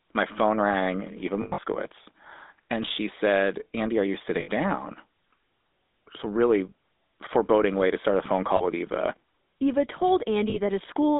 My phone rang, Eva Moskowitz, and she said, Andy, are you sitting down? It's a really foreboding way to start a phone call with Eva. Eva told Andy that his school